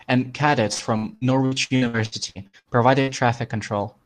and cadets from Norwich University provided traffic control.